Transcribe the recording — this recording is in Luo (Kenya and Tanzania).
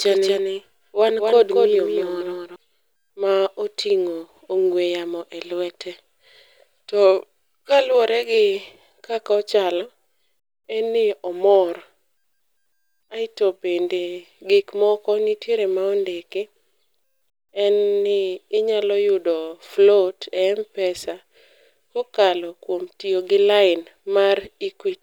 picha ni wan kod miyo moro ma oting'o ong'ue yamo elwete, to kaluwore gi kaka ochalo en ni omor kaeto bende gik moko nitiere ma ondiki en ni inyalo yudo float e m-pesa kokalo kuom tiyo gi lain mar equitel